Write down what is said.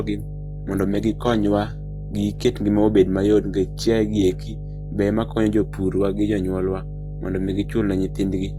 Mondo omi gikonywa, giket gikmoko obed mayot, nikech, chiae gi eki be ema konyo jopurwa gi jonyuolwa mondo omi gichul ne nyithindgi